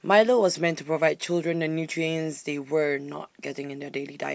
milo was meant to provide children the nutrients they were not getting in their daily diet